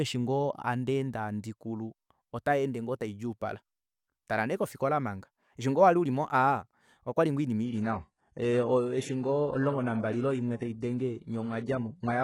eshi ngoo handeende handikulu otayeende taidjuupala tala nee kofikola manga eshi ngoo wali uli mo a okwali ngoo oinima ili nawa eshi ngoo omulongo nambali ile oimwe taidenge nyee omwadjamo omwaya